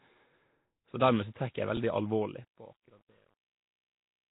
Så dermed så tek jeg veldig alvorlig på akkurat det å skulle bli lærer.